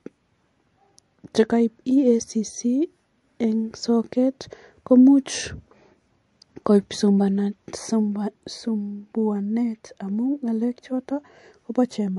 chekaip EACC eng soket komuch koip sumbuanet amun ngalek choto kobo